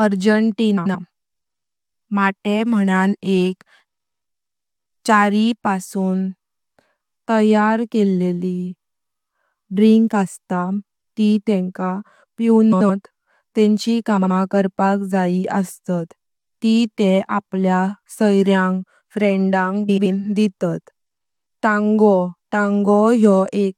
अर्जेंटीना। माटे मण एक चारि पासून तयार केलेली ड्रिंक असता ती तेंका पिवणात तेंची कामा करपाक जाया असता, ती ते आपल्या सैर्यंग फ्रेन्दां बिन दितात। टान्गो यों एक